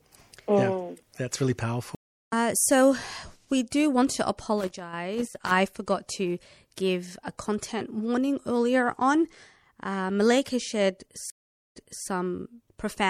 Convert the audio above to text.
Mm. Yeah, that's really powerful. Uh, so, we do want to apologize. I forgot to give a content warning earlier on. Uh, Malaika shared some